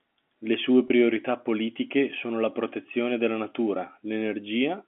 Le sue priorità politiche sono la protezione della natura, l'energia